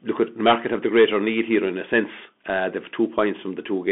look at Market have the greater need here in a sense. Uh, they've two points from the two